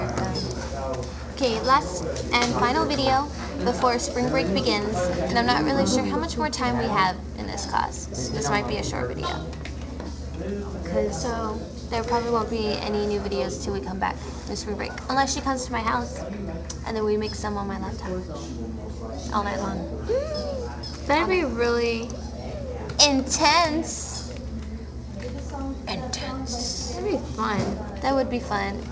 Erica. Um, okay, last and final video before spring break begins, and I'm not really sure how much more time we have in this class. So this might be a short video. Cause so there probably won't be any new videos till we come back this spring break, unless she comes to my house, and then we make some on my laptop all night long. Mm, that'd be really intense. Intense. That'd be fun. That would be fun.